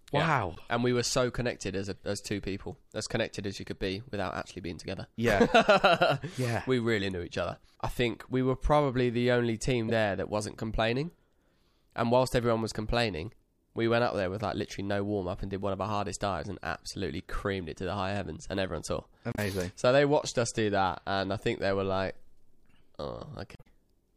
Wow. Yeah. And we were so connected as a, as two people, as connected as you could be without actually being together. Yeah. yeah. We really knew each other. I think we were probably the only team there that wasn't complaining. And whilst everyone was complaining, we went up there with like literally no warm up and did one of our hardest dives and absolutely creamed it to the high heavens and everyone saw. Amazing. So they watched us do that and I think they were like, oh, okay.